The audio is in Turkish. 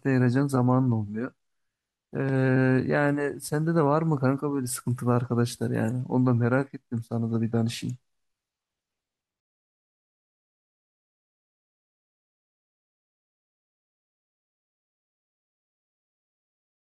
ayıracağın zamanın olmuyor. Ee, yani sende de var mı kanka böyle sıkıntılı arkadaşlar yani? Onu da merak ettim sana da bir danışayım.